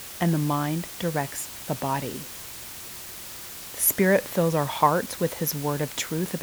and the mind directs the body. The Spirit fills our hearts with His word of truth